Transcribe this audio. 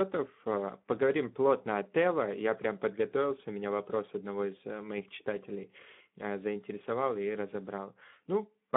отчетов, э, поговорим плотно о Тева. Я прям подготовился, меня вопрос одного из э, моих читателей э, заинтересовал и разобрал. Ну,